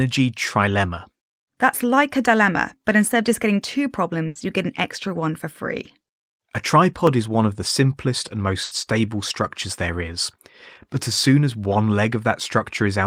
energy trilemma. That's like a dilemma, but instead of just getting two problems, you get an extra one for free. A tripod is one of the simplest and most stable structures there is, but as soon as one leg of that structure is